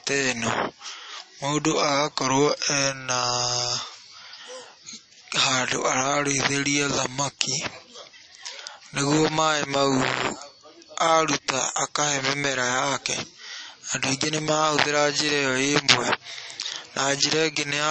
ta ĩno, mũndũ agakorwo ena handũ ararĩithiria thamaki, nĩguo maaĩ mau aruta akahe mĩmera yake. Andũ aingĩ nĩ marahũthĩra njĩra ĩyo ĩ ĩmwe, na njĩra ĩngĩ nĩ ya